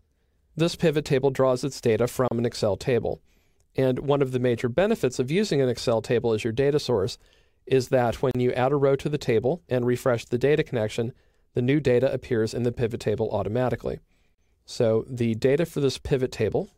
This pivot table draws its data from an Excel table. And one of the major benefits of using an Excel table as your data source is that when you add a row to the table and refresh the data connection, the new data appears in the pivot table automatically. So the data for this pivot table